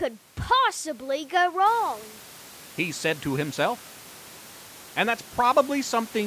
could possibly go wrong? He said to himself. And that's probably something